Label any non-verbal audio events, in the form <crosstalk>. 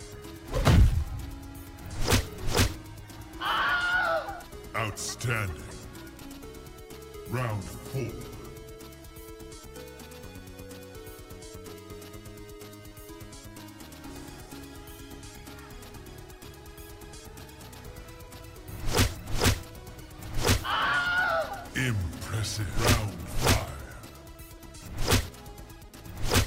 <laughs> Outstanding. Round four. Ah! Impressive. Round